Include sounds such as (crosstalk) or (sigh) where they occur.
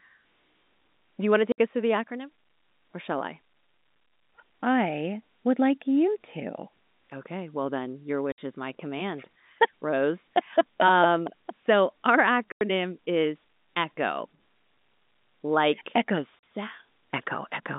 Do you want to take us through the acronym or shall I? I would like you to. Okay, well then your wish is my command, (laughs) Rose. um, so our acronym is ECHO. Like echoes. Echo, echo,